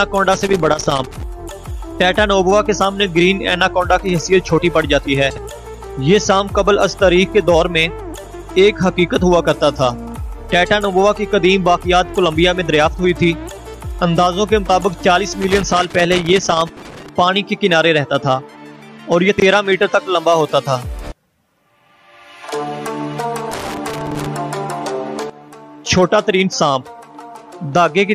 anaconda से भी बड़ा सांप टैटानोबवा के सामने ग्रीन एनाकोंडा की हैसियत छोटी पड़ जाती है ये सांप कबल अज तारीख के दौर में एक हकीकत हुआ करता था नोबोवा की कदीम बाकियात कोलंबिया में दरियाफ्त हुई थी अंदाजों के मुताबिक 40 मिलियन साल पहले ये सांप पानी के किनारे रहता था और ये 13 मीटर तक लंबा होता था छोटा तरीन सांप धागे की